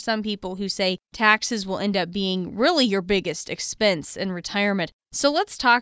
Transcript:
some people who say taxes will end up being really your biggest expense in retirement. So let's talk